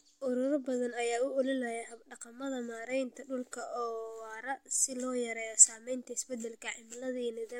Ururo badan ayaa u ololeeya hab-dhaqannada maaraynta dhulka oo waara si loo yareeyo saamaynta isbeddelka cimilada ee nidaamka